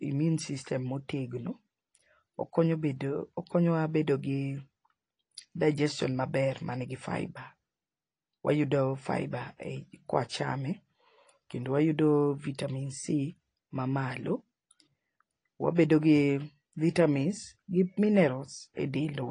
immune system motegno ,okonyo bedo okonyowa bedo gi digestion maber manigi fibre wayudo fibre ei ka wachame kendo wayudo vitamin C mamalo wabedo gi vitamins gi minerals e dendwa